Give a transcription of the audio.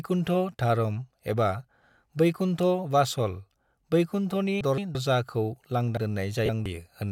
वैकुण्ठ द्वारम एबा वैकुण्ठ वासल, 'वैकुण्ठनि दरजा'खौ लांदां जायो